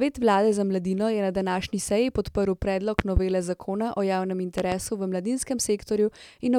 Svet vlade za mladino je na današnji seji podprl predlog novele zakona o javnem interesu v mladinskem sektorju in